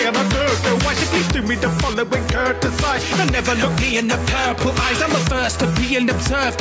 and I'm nervous. Why should please do me the following courteous I never look me in the purple eyes. I'm the first to be and observed